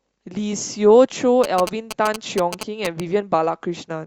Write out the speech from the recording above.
Lee Siew Choh Alvin Tan Cheong Kheng and Vivian Balakrishnan